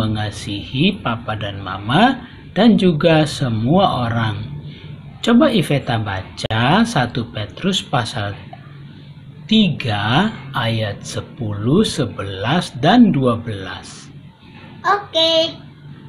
mengasihi papa dan mama dan juga semua orang coba Iveta baca 1 Petrus pasal 3 ayat 10, 11, dan 12 oke